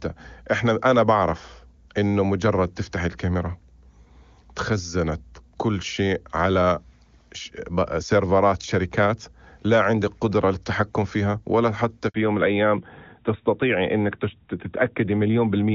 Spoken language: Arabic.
إحنا أنا بعرف إنه مجرد تفتح الكاميرا تخزنت كل شيء على سيرفرات شركات لا عندك قدرة للتحكم فيها ولا حتى في يوم من الأيام تستطيعي أنك تتأكدي مليون بالمية